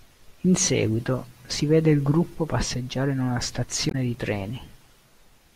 In seguito, si vede il gruppo passeggiare in una stazione di treni.